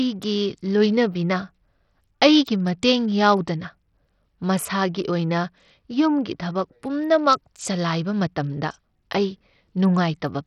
ꯑꯩꯒꯤ ꯂꯣꯏꯅꯕꯤꯅ ꯑꯩꯒꯤ ꯃꯇꯦꯡ ꯌꯥꯎꯗꯅ ꯃꯁꯥꯒꯤ ꯑꯣꯏꯅ ꯌꯨꯝꯒꯤ ꯊꯕꯛ ꯄꯨꯝꯅꯃꯛ ꯆꯂꯥꯏꯕ ꯃꯇꯝꯗ ꯑꯩ ꯅꯨꯉꯥꯏꯇꯕ